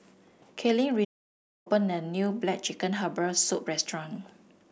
Kaelyn opened a new black chicken Herbal Soup restaurant